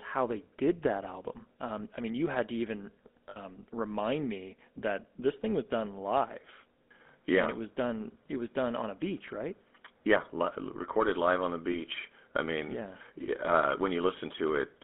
how they did that album. Um, I mean, you had to even um, remind me that this thing was done live. Yeah, and it was done. It was done on a beach, right? Yeah, li- recorded live on the beach. I mean, yeah. Uh, when you listen to it,